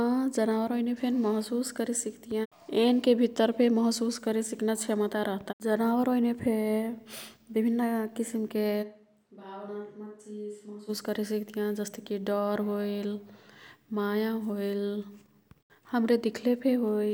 हाँ, जनावर ओइने फेन महशुस करे सिक्तियाँ। एन्के भित्तरफे महशुस करे सिक्ना क्षमता रहता। जनावर ओइनेफे विभिन्न किसिमके भावनात्मक चिज महशुस करे सिक्तियाँ। जस्तेकी डर होइल, माया होइल, हाम्रे दिख्लेफे होई